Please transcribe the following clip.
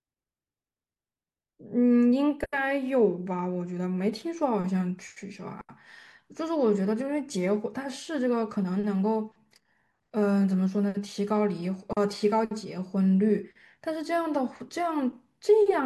嗯，应该有吧？我觉得没听说好像取消啊。就是我觉得，就是结婚，它是这个可能能够，嗯、怎么说呢？提高离婚，但是这样的婚这样这